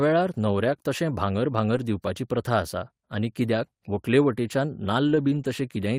न्हवऱ्याक तशें भांगर भांगर दिवपाची प्रथा आसा, आनी कित्याक, व्हंकलेवटेच्यान नाल्लबीन तशें कितेंय